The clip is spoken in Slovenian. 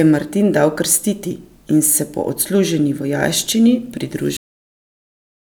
je Martin dal krstiti in se po odsluženi vojaščini pridružil